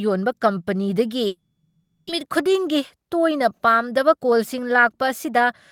ꯌꯣꯟꯕ ꯀꯝꯄꯅꯤꯗꯒꯤ ꯅꯨꯃꯤꯠ ꯈꯨꯗꯤꯡꯒꯤ ꯇꯣꯏꯅ ꯄꯥꯝꯗꯕ ꯀꯣꯜꯁꯤꯡ ꯂꯥꯛꯄ ꯑꯁꯤꯗ